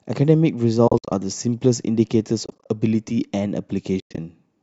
academic results are the simplest indicators of ability and application